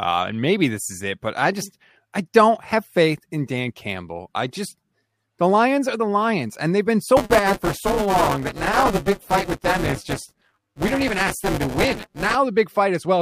Uh, and maybe this is it, but I mm-hmm. just I don't have faith in Dan Campbell. I just the Lions are the Lions, and they've been so bad for so long that now the big fight with them is just we don't even ask them to win. Now the big fight is well,